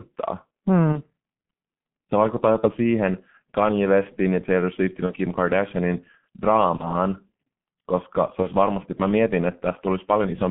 vaikuttaa. Hmm. Se vaikuttaa jopa siihen Kanye Westin ja Taylor Swiftin Kim Kardashianin draamaan, koska se olisi varmasti, mä mietin, että tästä tulisi paljon isompi